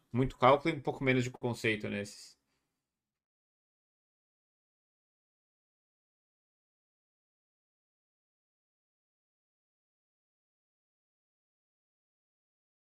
Muito cálculo e um pouco menos de conceito nesses.